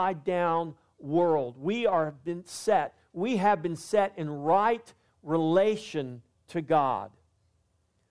down world. We are been set, we have been set in right relation to God.